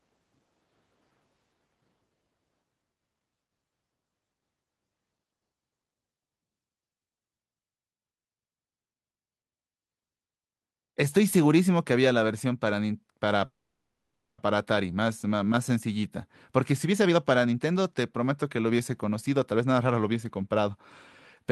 Estoy segurísimo que había la versión para, Nin- para, para Atari, más, ma- más, sencillita. Porque si hubiese habido para Nintendo, te prometo que lo hubiese conocido, tal vez nada raro lo hubiese comprado.